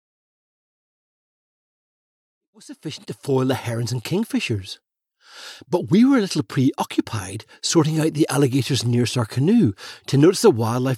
not deep enough to allow us to walk on it, it was sufficient to foil the herons and kingfishers. But we were a little preoccupied sorting out the alligators nearest our canoe to notice the wildlife